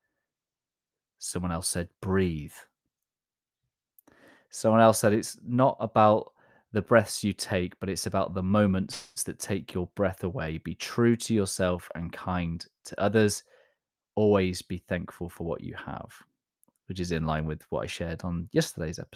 Someone else said, breathe. Someone else said, it's not about the breaths you take, but it's about the moments that take your breath away. Be true to yourself and kind to others. Always be thankful for what you have, which is in line with what I shared on yesterday's